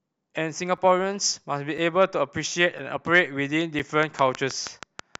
and Singaporeans must be able to appreciate and operate within different cultures